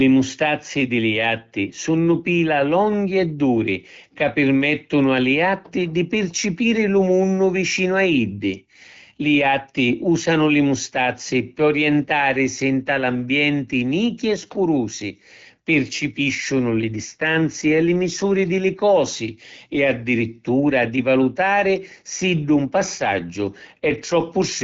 mustazzi di li jatti sunnu pila longhi e duri ca pirmettunu a li jatti di pircipiri lu munnu vicinu a iddi. Li jatti usanu li mustazzi pi orientarisi nta l’ambienti nichi e scurusi, pircipisciunu li distanzi e li misuri di li cosi, e addirittura di valutari siddu ‘n passaggiu è troppu